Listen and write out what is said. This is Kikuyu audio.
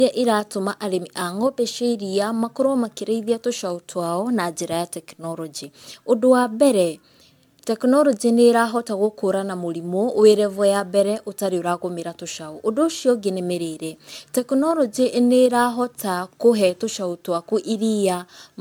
iria iratũma arĩmi a ng'ombe cia iria makorwo makĩrĩithia tũcaũ twao na njĩra tekinoronjĩ,ũ ndũ wa mbere, tekinoronjĩ nĩrahota gũkũrana na mũrimũ wĩ level ya mbere ũtarĩ ũragũmĩra tũcaũ, ũndũ ũcio ũngĩ nĩ mĩrĩre, tekinoronjĩ nĩrahota kũhe tũcaũ twaku iria,